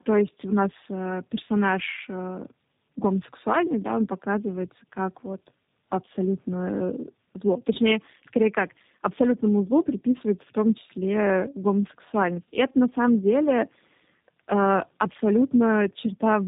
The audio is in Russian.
то есть у нас э, персонаж э, гомосексуальный, да, он показывается как вот абсолютно зло. Точнее, скорее как, абсолютному злу приписывается в том числе гомосексуальность. И это на самом деле э, абсолютно черта